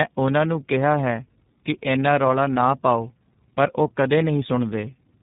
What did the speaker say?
ਉਨ੍ਹਾਂ ਨੂੰ ਕਿਹਾ ਹੈ ਕਿ ਇੰਨਾ ਰੌਲਾ ਨਾ ਪਾਓ, ਪਰ ਉਹ ਕਦੇ ਨਹੀਂ ਸੁਣਦੇ।